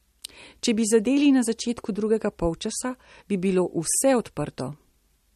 Če bi zadeli na začetku drugega polčasa, bi bilo vse odprto.